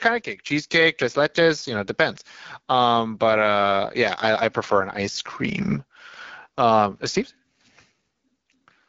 kind of cake cheesecake tres leches you know depends um but uh yeah i, I prefer an ice cream um steve